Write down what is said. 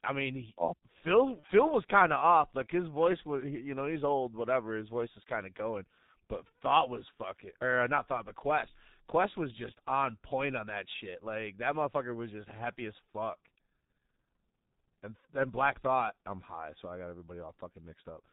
I mean, he, oh. Phil Phil was kind of off. Like his voice was, you know, he's old, whatever. His voice is kind of going, but Thought was fucking, or not Thought, but Quest. Quest was just on point on that shit. Like that motherfucker was just happy as fuck. And then Black Thought, I'm high, so I got everybody all fucking mixed up.